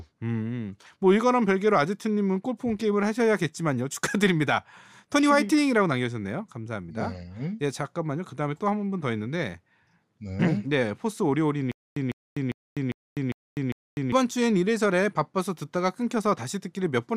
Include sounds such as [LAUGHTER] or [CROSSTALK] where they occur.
음, 음. 뭐 이거랑 별개로 아제트님은 골프공 게임을 하셔야겠지만요. [LAUGHS] 축하드립니다. 토니 음. 화이팅이라고 남겨주셨네요. 감사합니다. 네. 예, 잠깐만요. 그 다음에 또 한 분 더 있는데. 네. [CLEARS THROAT] 네, 포스 오리오리님께서 이번 주엔 이래저래 바빠서 듣다가 끊겨서 다시 듣기를 몇 번